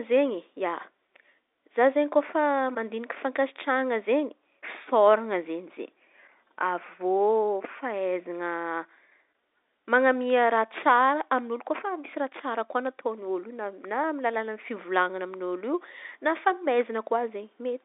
zeny ia, za izen̈y kôfa mandiniky fankasitrahan̈a izen̈y fisaoran̈a izen̈y zey avy eo fahaizan̈a man̈amia raha tsara amin'olo koa refa misy raha tsara nataôn'olo koa tamina amy alalana fivolana amn' olo io na fanomezana koa izen̈y mety